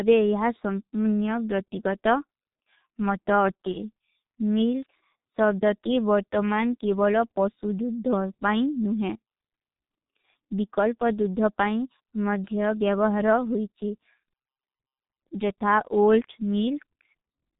ଭାଵେ ଯହା ସଂକ୍ମୁନ୍ଯ ଵ୍ଯାତିଗତ ମତ ଅଟେ। ମିଲ୍ସ ସଵଧଟୀ ଵର୍ତମାନ କେଵଲ ପସୁଦୁଧପାଈ ନୁହୈଂ। ଵିକଲ୍ପଦୁଧପାଈ ମଧ୍ଯଵ୍ଯଵହର ହୁଈଚୀ। ଜଥା ଓଲ୍ଟ ମିଲ୍ସ,